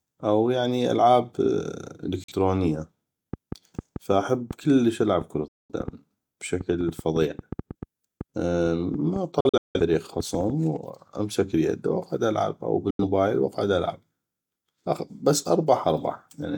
أو يعني العاب الكترونيه ف احب كلش العب كرة قدم بشكل فضيع اطلعلي فريق خصم وامسك اليده واقعد العب أو بالمبايل واقعد العب بس اربح اربح يعني